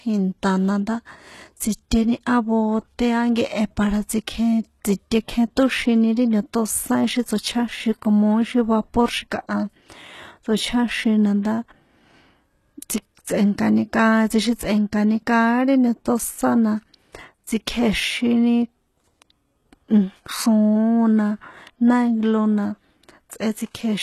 jinta na ndá tsjite á bote ha a nkehe para tsikjen tsitekjetóxini ri ñotosán como ixi tschjáxin ixi vapor xi̱kaha tsochjáxin na ndá tsí tsꞌe̱nkani ka tsjixin tsꞌe̱nkani kaín ri niotosán na tsikjéxini nn xroon na naiglona tsꞌe tsikjèxin